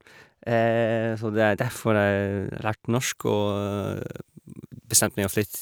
Så det er derfor jeg lærte norsk og bestemte meg å flytte